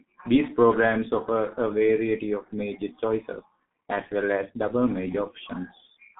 These programs offer a variety of major choices, as well as double-major options.